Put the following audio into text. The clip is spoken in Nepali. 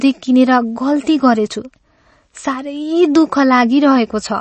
किनेर गल्ती गरेछु। साह्रै दुःख लागिरहेको छ।